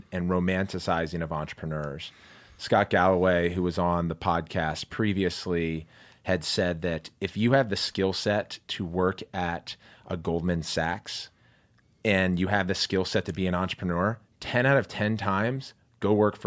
and romanticizing of entrepreneurs. Scott Galloway, who was on the podcast previously, had said that if you have the skill set to work at a Goldman Sachs and you have the skill set to be an entrepreneur, 10 out of 10 times go work for